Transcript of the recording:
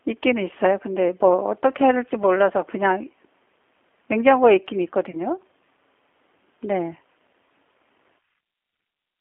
있기는 있어요. 근데 뭐 어떻게 해야 될지 몰라서 그냥 냉장고에 있긴 있거든요. 네,